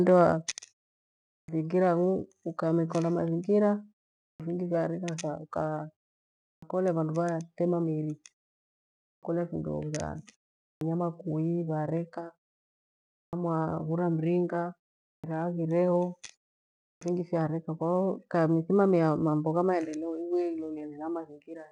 wa mathingira ang'u ukamikonda mazingira, vingi vyareka tha ukakoleo vandu vatema mri kwakolea vindotha, vanyama kui vareka mwavura mringa mwera haghiregho vingi vya reka. Kwahiyo ikaithimamia mambo gha amaendeleo, ivie ilolie hena mathingira